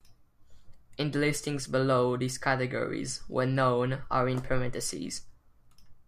In the listings below, these categories, where known, are in parentheses.